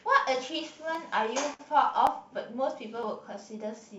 what achievement are you proud of but most people would consider silly